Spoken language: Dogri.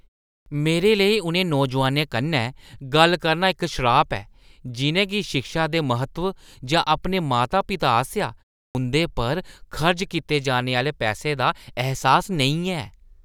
मेरे लेई उ'नें नौजोआनें कन्नै गल्ल करना इक श्राप ऐ जिʼनें गी शिक्षा दे म्हत्तव जां अपने माता-पिता आसेआ उंʼदे पर खर्च कीते जाने आह्‌ले पैसे दा ऐह्सास नेईं ऐ।